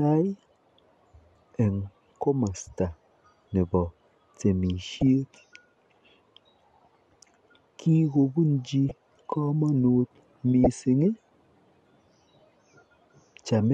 eng komasta nebo temisyet, kikobunchi kamanut mising